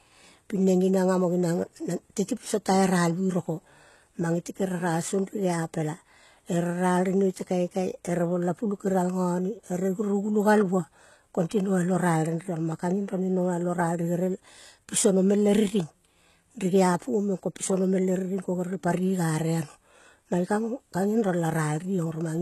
Pineng geniong amo geniong, na teti piso tai ral biroko. Mangeti kere ral song ri geapela, ere ral ri nuete kaikai ere bola pulu kerial, ngane, ere gere gulogal bua konte noial oral renrea. Oro mang kangeng drong ne noial oral ri gerel pisono meng ie riring. re geapuong meng ko piso no meng le riring ko gerel pari igare ano. Mange kango, kangendrong la ral riong. Oro mang